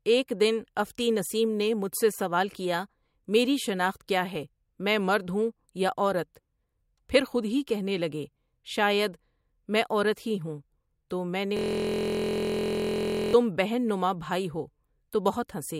ایک دن افتی نسیم نے مجھ سے سوال کیا میری شناخت کیا ہے میں مرد ہوں یا عورت پھر خود ہی کہنے لگے شاید میں عورت ہی ہوں تو میں نے تم بہن نما بھائی ہو تو بہت ہنسے۔